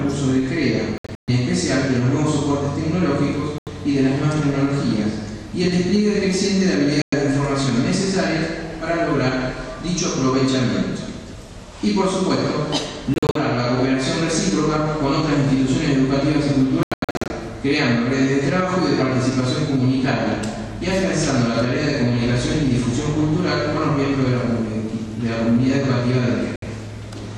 recursos de CREA, en especial de los nuevos soportes tecnológicos y de las nuevas tecnologías, y el despliegue eficiente de habilidades de información necesarias para lograr dicho aprovechamiento y por supuesto lograr la cooperación recíproca con otras instituciones educativas y culturales, creando redes de trabajo y de participación comunitaria y alcanzando la tarea de comunicación y difusión cultural con los miembros de la, comunidad educativa de Tierra.